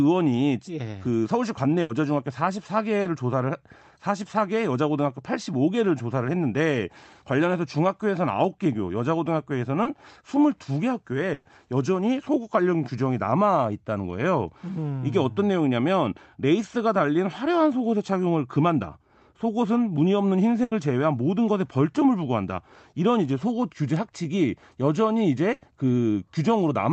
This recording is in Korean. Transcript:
의원이 예. 그 서울시 관내 여자중학교 44개를 조사를 44개 여자고등학교 85개를 조사를 했는데 관련해서 중학교에서는 9개 교, 여자고등학교에서는 22개 학교에 여전히 소극 관련 규정이 남아 있다는 거예요. 음. 이게 어떤 내용이냐면 레이스가 달린 화려한 속옷의 착용을 금한다. 속옷은 무늬 없는 흰색을 제외한 모든 것에 벌점을 부과한다. 이런 이제 속옷 규제 학칙이 여전히 이제 그 규정으로 남아